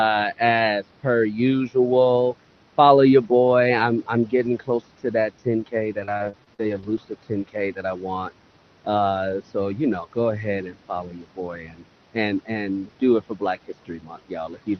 as per usual follow your boy. I'm I'm getting closer to that 10k that I've the elusive 10k that I want. Uh, so you know, go ahead and follow your boy and and and do it for Black History Month, y'all. If you